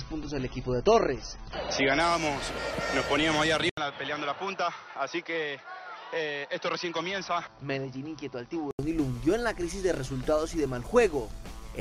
puntos al equipo de Torres. Si ganábamos, nos poníamos ahí arriba peleando la punta, así que eh, esto recién comienza. Medellín inquietó al tiburón y lo hundió en la crisis de resultados y de mal juego.